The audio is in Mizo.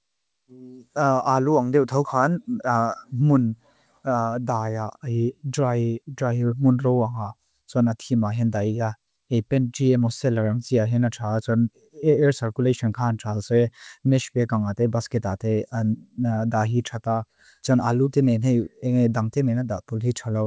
alu ang deyutuakhan mun daya i dry, dry mun roanga. Tsuan atima hinda iga. E pent GMO cellar ang tia hinda txa. Tsuan air circulation khaan txa. Tsui mesh beka ang ate basket ate dahi txa ta. Tsuan alu temen hei, e ngay dam temena da pulhi txa